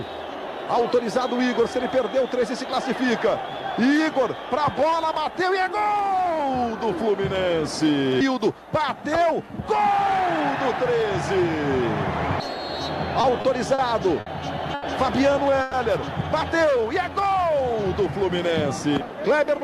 Autorizado o Igor, se ele perdeu o 13 se classifica. Igor para a bola, bateu e é gol do Fluminense. Hildo bateu, gol do 13. Autorizado. Fabiano Heller. Bateu e é gol do Fluminense. Kleber no